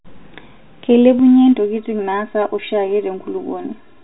Keilepunyie ntokitin naasa oshiake tenkulukuoni.